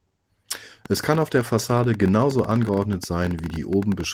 Es kann auf der Fassade genauso angeordnet sein wie die oben